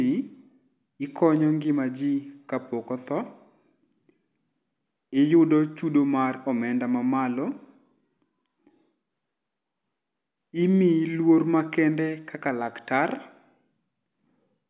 ikonyo ngima ji kapok otho. Iyudo chudo mar omenda mamalo. Imiyi luor makende kaka laktar,